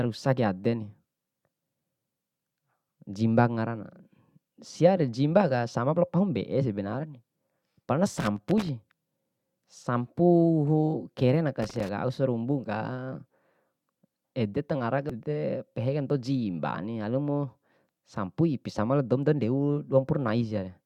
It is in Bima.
disarusa kai adeni, jimba ngarana, siare jimbaka samapa lao pahu mbe'e sabenare pala sampusi, sampu hu kerena aka siaka au sarumbuka ede tangara pehe kai badou jimba ni. Alumu sampu ipi sama lao douma dandeu dua mpuru nae sia,